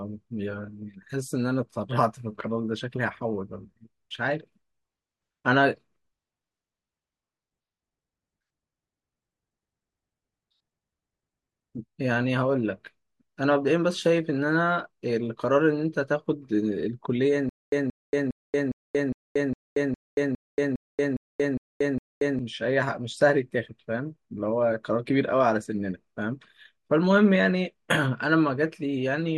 يعني حاسس إن أنا اتسرعت في القرار ده شكلي هحول ولا إيه. مش عارف أنا يعني هقول لك انا مبدئيا بس شايف ان انا القرار ان انت تاخد الكليه ان مش اي حق مش سهل يتاخد فاهم اللي هو قرار كبير قوي على سننا فاهم فالمهم يعني انا لما جات لي يعني